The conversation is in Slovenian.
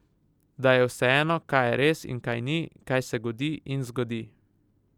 Da je vseeno, kaj je res in kaj ni, kaj se godi in zgodi?